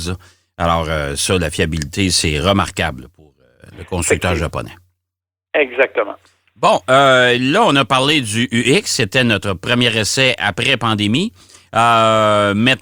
Alors, euh, ça, la fiabilité, c'est remarquable pour euh, le constructeur japonais. Exactement. Bon, euh, là, on a parlé du UX. C'était notre premier essai après pandémie. Euh,